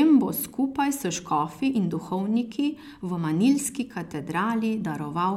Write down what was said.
bo skupaj s škofi in duhovniki v manilski katedrali daroval